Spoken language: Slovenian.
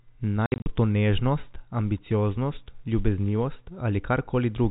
Naj bo to nežnost, ambicioznost, ljubeznivost ali kar koli